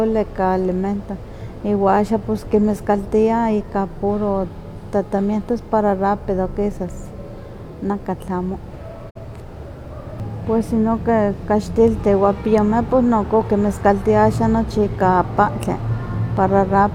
ka alimento iwa axan kimiskaltiah ika puro tratamientos para rápido kisas nakatl, amo. Pues inonkeh kaxtiltih iwa piomeh nohko kinmiskaltiah axa nochi ika pahtli para rapido